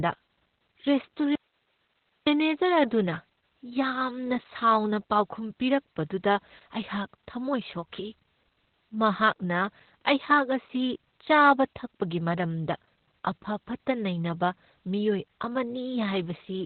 ꯔꯦꯁꯇꯨꯔꯦꯟꯠꯒꯤ manager ꯑꯗꯨꯅ ꯌꯥꯝꯅ ꯁꯥꯎꯅ ꯄꯥꯎꯈꯨꯝ ꯄꯤꯔꯛꯄꯗꯨꯗ ꯑꯩꯍꯥꯛ ꯊꯝꯃꯣꯏ ꯁꯣꯛꯈꯤ ꯫ ꯃꯍꯥꯛꯅ ꯑꯩꯍꯥꯛ ꯑꯁꯤ ꯆꯥꯕ ꯊꯛꯕꯒꯤ ꯃꯔꯝꯗ ꯑꯐ ꯐꯠꯇ ꯅꯩꯅꯕ ꯃꯤꯑꯣꯏ ꯑꯃꯅꯤ ꯍꯥꯏꯕꯁꯤ